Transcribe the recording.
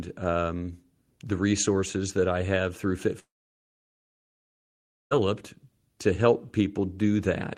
um, the resources that I have through Fit developed to help people do that.